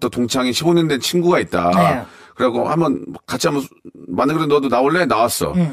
동창이 15년 된 친구가 있다. 네. 그래갖고 한번 같이 한번 만나기로 너도 나올래? 나왔어. 음.